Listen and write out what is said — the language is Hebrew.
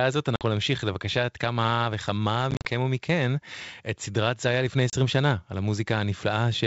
הזאת אנחנו נמשיך לבקשת כמה וכמה מכם ומכן את סדרת זה היה לפני 20 שנה, על המוזיקה הנפלאה של